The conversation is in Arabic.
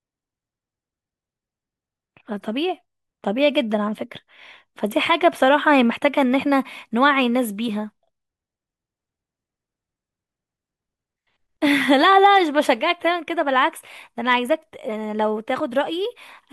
آه، طبيعي طبيعي جدا على فكرة فدي حاجة بصراحة هي محتاجة ان احنا نوعي الناس بيها لا لا مش بشجعك تعمل كده بالعكس ده انا عايزاك ت- آه، لو تاخد رأيي